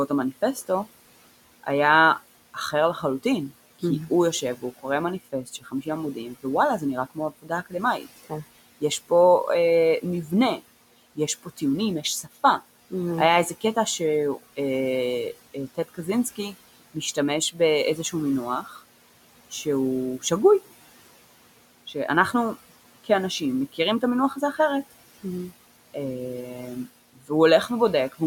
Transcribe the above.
המניפסטו, היה אחר לחלוטין. כי mm-hmm. הוא יושב והוא קורא מניפסט של 50 עמודים, ווואלה, זה נראה כמו עבודה אקדמאית. כן. יש פה אה, מבנה, יש פה טיעונים, יש שפה. Mm-hmm. היה איזה קטע שטד אה, אה קזינסקי משתמש באיזשהו מינוח שהוא שגוי. שאנחנו כאנשים מכירים את המינוח הזה אחרת. Mm-hmm. אמ, והוא הולך ובודק, והוא